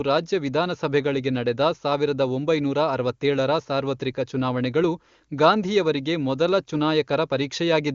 ರಾಜ್ಯ ವಿಧಾನಸಭೆಗಳಿಗೆ ನಡೆದ ಸಾವಿರದ ಒಂಬೈನೂರ ಅರವತ್ತೇಳರ ಸಾರ್ವತ್ರಿಕ ಚುನಾವಣೆಗಳು ಗಾಂಧಿಯವರಿಗೆ ಮೊದಲ ಚುನಾಯಕರ ಪರೀಕ್ಷೆಯಾಗಿದ್ದವು.